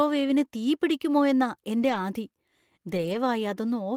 മൈക്രോവേവിനു തീപിടിക്കുമോയെന്നാ എന്‍റെ ആധി. ദയവായി അതൊന്ന്